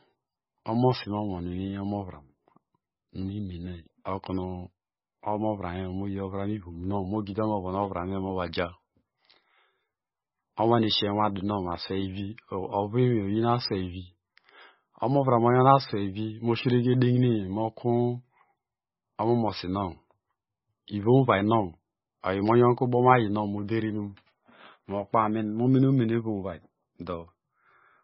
omosi nu okunu omovamyo moya ovram egi no mogidi okunu moraja owana shiye unwadunow mosoweiri ovu inwi oyun asweivi omovram onyan asweivi mọ sheke edegineye mọ kun ivom uvainow oyimonyonke ubomuayinow moder inum mokpo amin momene umenivomvai dọ